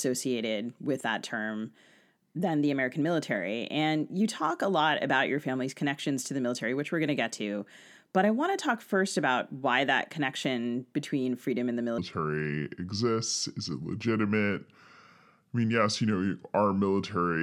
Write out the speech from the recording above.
associated with that term than the American military. And you talk a lot about your family's connections to the military, which we're going to get to. But I want to talk first about why that connection between freedom and the military exists. Is it legitimate? I mean, yes, you know, our military